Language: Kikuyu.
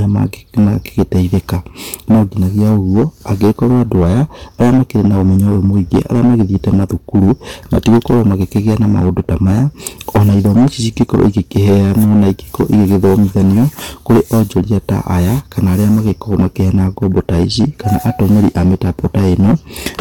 mangĩgĩteithĩka. No nginyagia ũguo angĩgĩkorwo andũ aya arĩa makĩrĩ na ũmenyo ũyũ mũingĩ arĩa magĩthiĩte mathukuru matĩgakorwo magĩkĩgia na maũndũ ta maya ona ithomo ici cingĩkorwo igĩkĩheyanwo na igĩgĩthomithanio kũrĩ onjoria ta aya kana arĩa magĩkoragwo makĩheyana ngombo ta ici kana ahũthĩri a mĩtambo ta ĩno